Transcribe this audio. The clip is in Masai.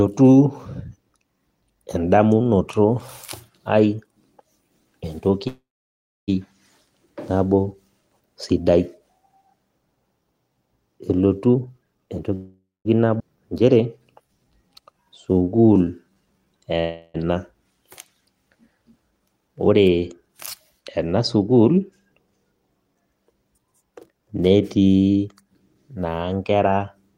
Elotu endamunoto ai entoki nabo sidai, nchere sukuul ena. Ore ena sukuul netii naa nkera